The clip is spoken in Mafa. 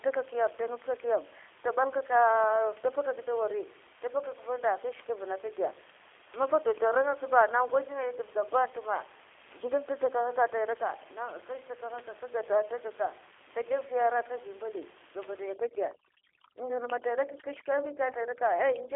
ngits kyek nyama da mbal key, kya, nta mpakak dawa nri nta mpaka vanda aka nshka avuna aka de man ka da de ara nasa ba na gode ngaya n dhoumga amba nta ma zhigile da n'takanya tagdaka man n'takahak ah te daka ka de ziyara aka gi mbeliya gabadaya aka de an ndar man nta gadaka nka shka bi ka nta gadaka aiya nzal